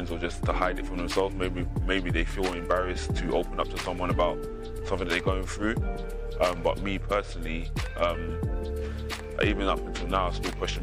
or just to hide it from themselves. Maybe maybe they feel embarrassed to open up to someone about something they're going through. Um, but me personally, um, even up until now, I still question